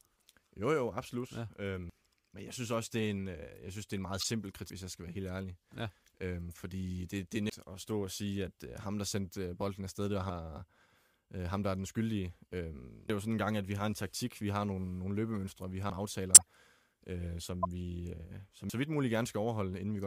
Jo, jo, absolut. Ja. Øhm, men jeg synes også, det er en, øh, jeg synes, det er en meget simpel kritik, hvis jeg skal være helt ærlig. Ja. Øhm, fordi det, det er nemt at stå og sige, at øh, ham, der sendte øh, bolden afsted, det var ham, der, øh, ham, der er den skyldige. Øhm, det jo sådan en gang, at vi har en taktik, vi har nogle, nogle løbemønstre, vi har aftaler, øh, som, vi, øh, som så vidt muligt gerne skal overholde, inden vi går